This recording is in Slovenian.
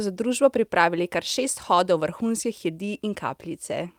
za družbo pripravili kar šest hodov vrhunskih jedi in kapljice.